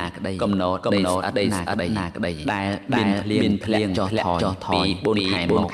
ាក្ដីកំណោដីស្អិតណាក្ដីដែលមានភ្លៀងធ្លាក់ចុះថយពី4